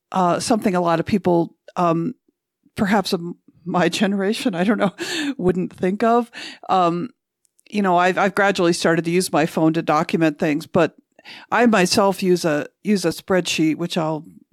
uh, something a lot of people, um, perhaps of my generation, I don't know, wouldn't think of. Um, you know, I've, I've gradually started to use my phone to document things, but I myself use a use a spreadsheet, which I'll